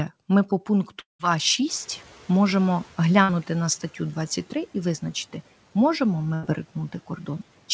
ми по пункту 2.6 можемо глянути на статтю 23 і визначити, можемо ми перетнути кордон чи